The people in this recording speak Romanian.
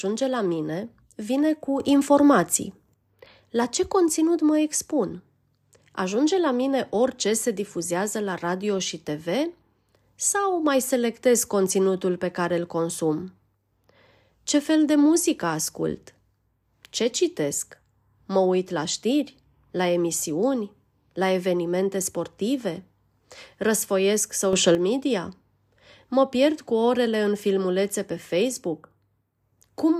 ajunge la mine vine cu informații. La ce conținut mă expun? Ajunge la mine orice se difuzează la radio și TV sau mai selectez conținutul pe care îl consum? Ce fel de muzică ascult? Ce citesc? Mă uit la știri, la emisiuni, la evenimente sportive? Răsfoiesc social media? Mă pierd cu orele în filmulețe pe Facebook? Cum